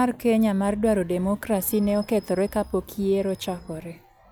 mar Kenya mar dwaro demokrasi ne okethore kapok yiero ochakore.